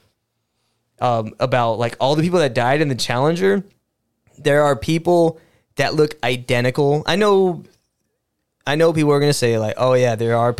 um about like all the people that died in the Challenger there are people." that look identical. I know I know people are gonna say like, oh yeah, there are